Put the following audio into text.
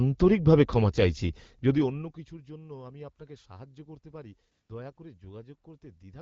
আন্তরিকভাবে ক্ষমা চাইছি! যদি অন্য কিছুর জন্য আমি আপনাকে সাহায্য করতে পারি, দয়া করে যোগাযোগ করতে দ্বিধা